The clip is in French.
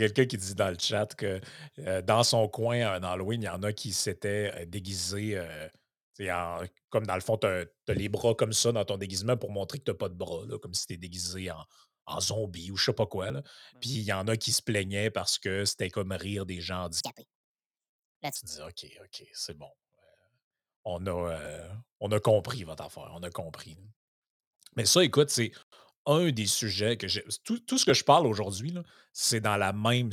quelqu'un qui, dit dans le chat que dans son coin, en Halloween, il y en a qui s'étaient déguisés. comme dans le fond, tu as, les bras comme ça dans ton déguisement pour montrer que tu n'as pas de bras, comme si tu déguisé en, zombie ou je sais pas quoi. Puis il y en a qui se plaignaient parce que c'était comme rire des gens handicapés. Là, tu te dis OK, OK, c'est bon on a, euh, on a compris votre affaire, on a compris. Mais ça, écoute, c'est un des sujets que j'ai. Tout, ce que je parle aujourd'hui, c'est dans la même